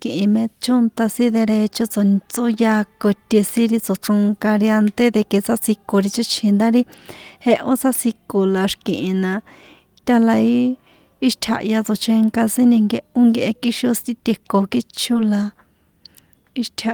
xi̱ki̱hi mé chónta sin derecho tsꞌóyakote sin ri tsochronka ri ante de que sátsjiko ri cháchji ndá ri jehó sátsjiko la xi̱kihi na tána í í xitjahya tsochenka sin ninkehó nkehe kixin ó síteko kícho la í xitjahya